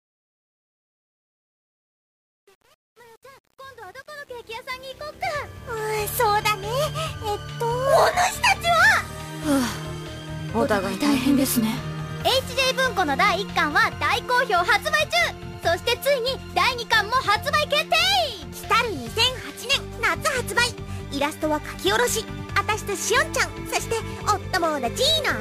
ごく辛い展開があるようなのじゃでねまよちゃん今度はどこのケーキ屋さんに行こっかうんそうだねえっとお主たちははあお互い大変ですね HJ 文庫の第1巻は大好評発売中そしてついに第2巻も発売決定来たる2008年夏発売イラストは書き下ろし私としおんちゃんそして夫お友達の